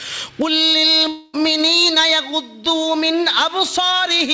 উল্লিল নায়াক উদ্দু মিন আবসারিহিম